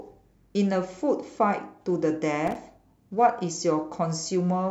in a food fight to the death what is your consumer